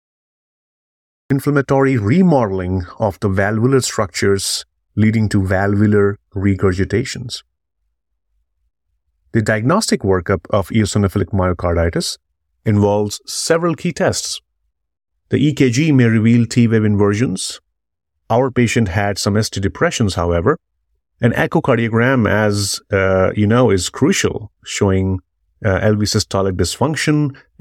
fibroinflammatory remodeling of the valvular structures leading to valvular regurgitations. The diagnostic workup of eosinophilic myocarditis involves several key tests. The EKG may reveal T wave inversions. Our patient had some ST depressions, however, an echocardiogram, as uh, you know, is crucial, showing uh, LV systolic dysfunction